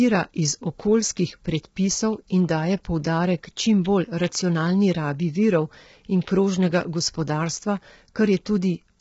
iz okoljskih predpisov in daje poudarek čim bolj racionalni rabi virov in krožnega gospodarstva, kar je tudi